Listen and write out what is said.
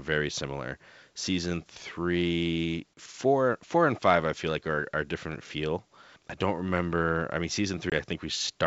very similar. Season three, four, four and five, I feel like are are different feel. I don't remember. I mean, season three, I think we started